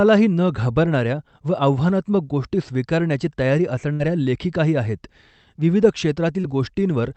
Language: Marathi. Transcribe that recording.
कुणालाही न घाबरणाऱ्या व आव्हानात्मक गोष्टी स्वीकारण्याची तयारी असणाऱ्या लेखिकाही आहेत विविध क्षेत्रातील गोष्टींवर